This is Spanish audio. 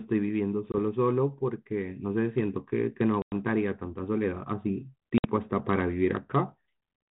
estoy viviendo solo, solo porque, no sé, siento que, que no aguantaría tanta soledad así, tipo hasta para vivir acá.